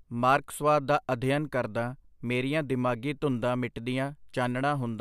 ਮਾਰਕਸਵਾਦ ਦਾ ਅਧਿਅਨ ਕਰਦਾ, ਮੇਰੀਆਂ ਦਿਮਾਗੀ ਧੁੰਦਾਂ ਮਿਟਦੀਆਂ, ਚਾਨਣਾ ਹੁੰਦਾ.